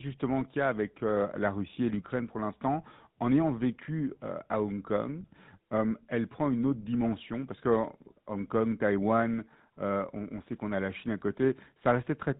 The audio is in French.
justement qu'il y a avec euh, la Russie et l'Ukraine pour l'instant, en ayant vécu euh, à Hong Kong, euh, elle prend une autre dimension parce que Hong Kong, Taïwan, on, sait qu'on a la Chine à côté, ça restait très